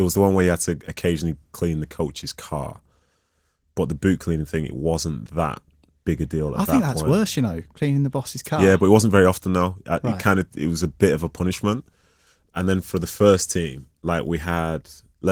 There was the one where you had to occasionally clean the coach's car, but the boot cleaning thing, it wasn't that big a deal. I think that's point. worse, you know, cleaning the boss's car. Yeah, but it wasn't very often though. Uh, it right. kind of it was a bit of a punishment. And then for the first team, like we had Les